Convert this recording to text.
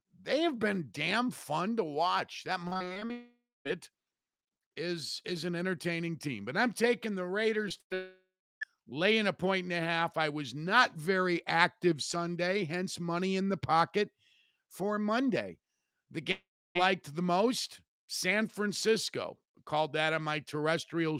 they have been damn fun to watch. That Miami outfit is is an entertaining team. But I'm taking the Raiders tonight, laying a point and a half. I was not very active Sunday, hence money in the pocket for Monday. The game liked the most, San Francisco. Called that on my terrestrial